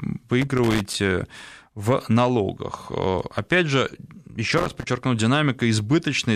выигрываете в налогах. Опять же, еще раз подчеркну, динамика избыточная